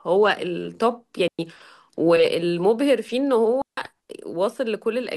هو التوب يعني والمبهر فيه ان هو واصل لكل